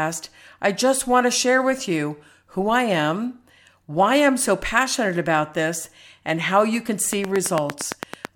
I just want to share with you who I am, why I'm so passionate about this, and how you can see results.